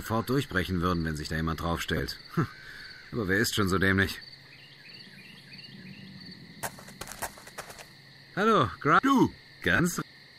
sofort durchbrechen würden, wenn sich da jemand draufstellt. Hm. Aber wer ist schon so dämlich? Hallo, Gra du. Ganz.